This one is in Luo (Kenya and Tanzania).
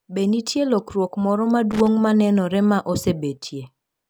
Be nitie lokruok moro maduong` manenore ma osebetie?